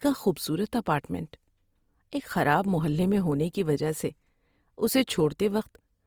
کا خوبصورت اپارٹمنٹ ایک خراب محلے میں ہونے کی وجہ سے اسے چھوڑتے وقت